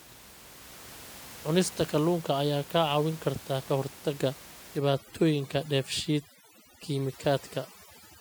Cunista kalluunka ayaa kaa caawin karta ka hortagga dhibaatooyinka dheef-shiid kiimikaadka.